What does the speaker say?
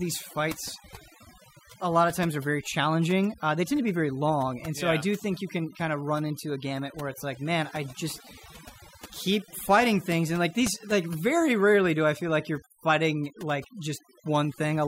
these fights a lot of times are very challenging. Uh, they tend to be very long, and so yeah. I do think you can kind of run into a gamut where it's like, man, I just keep fighting things, and like these, like very rarely do I feel like you're fighting like just one thing. A